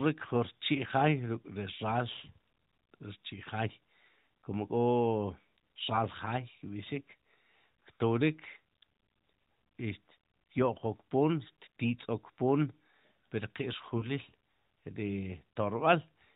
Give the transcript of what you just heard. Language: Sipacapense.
jun rchi' jaay ruk' ruk'ri raal rchi' jaay kum k'o raal jaay kb'ixik, ktorik, i xtyo'qok poom, xtitzookpoom, pi ri qe'rjuliil, ri torb'aal,